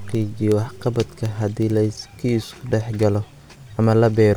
xaqiijiyo waxqabadka haddii la iskiis u dhexgalo ama la beero.